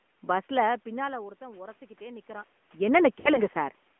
பஸ்ல பின்னால ஒருத்தன் உரசிகிட்டே நிக்கறான், என்னன்னு கேளுங்க சார்.